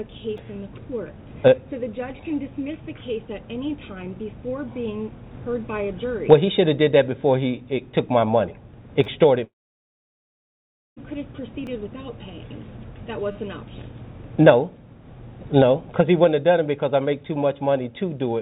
a case in the court. Uh, so the judge can dismiss the case at any time before being heard by a jury. Well, he should have did that before he took my money, extorted could have proceeded without paying. That was an option. No, no, because he wouldn't have done it because I make too much money to do